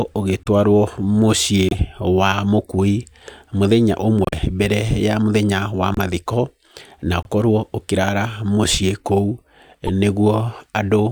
ũgĩtwarwo mũciĩ wa mũkui mũthenya ũmwe mbere ya mũthenya wa mathiko na ũkorwo ũkĩrara mũciĩ kũu nĩguo andũ